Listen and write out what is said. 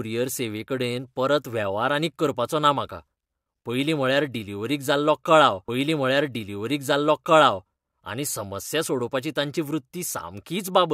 Courier सेवेकडेन परत वेव्हार आनीक करपाचो ना म्हाका. पयलीं म्हळ्यार डिलिव्हरीक जाल्लो कळाव, आनी समस्या सोडोवपाची तांची वृत्ती सामकीच बाबत.